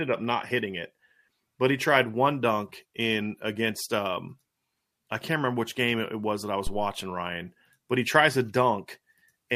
ended up not hitting it, but he tried one dunk in against um I can't remember which game it was that I was watching, Ryan, but he tries a dunk